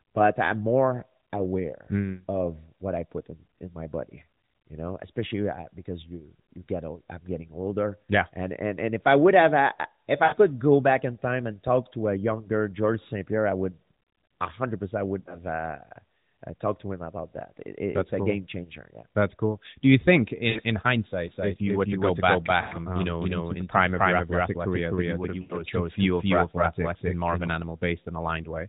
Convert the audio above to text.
But I'm more aware mm. of what I put in, in my body, you know, especially uh, because you you get I'm getting older. Yeah. And and and if I would have a, uh, if I could go back in time and talk to a younger Georges St-Pierre, I would hundred percent would Uh, uh, talk to him about that. It, That's it's cool. a game changer. Yeah. That's cool. Do you think, in in hindsight, if you were to go back, um, you know, into the prime of your athletic career, that you would have chose to fuel for athletics in more of an animal based and aligned way?